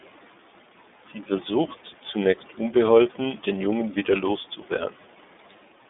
Sie versucht zunächst unbeholfen, den Jungen wieder loszuwerden.